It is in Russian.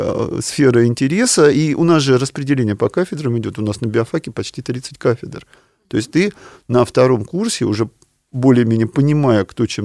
а, сферой интереса. И у нас же распределение по кафедрам идет. У нас на биофаке почти 30 кафедр. То есть ты на втором курсе, уже более-менее понимая, кто чем